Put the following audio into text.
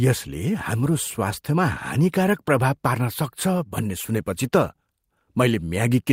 यसले हाम्रो स्वास्थ्यमा हानिकारक प्रभाव पार्न सक्छ भन्ने सुनेपछि त मैले म्यागी